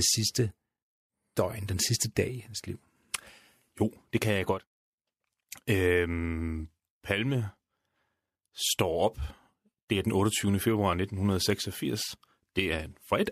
sidste døgn, den sidste dag i hans liv? Jo, det kan jeg godt. Øhm, Palme står op. Det er den 28. februar 1986. Det er en fredag.